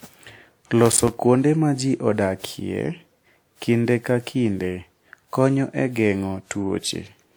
Loso kuonde ma ji odakie kinde ka kinde, konyo e geng'o tuoche.